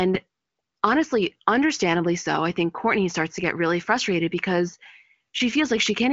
And honestly, understandably so, I think Kourtney starts to get really frustrated because she feels like she can't